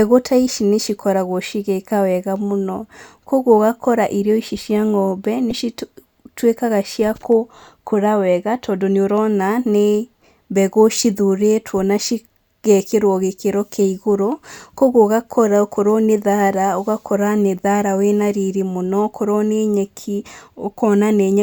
mbegũ ta ici nĩ cikoragwo cĩgĩka wega mũno, kwoguo ũgakora irio ici cia ng'ombe nĩ cituĩkaga cia gũkũra wega tondũ nĩ ũrona nĩ mbegũ cithurĩtwo na cigekĩrwo gĩkĩro kĩa igũrũ kwoguo ũgakora okorwo nĩ thara ũgakora nĩ thara wĩna riri mũno, okorwo nĩ nyeki ũkona nĩ